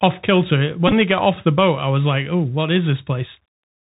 off kilter. When they get off the boat, I was like, oh, what is this place?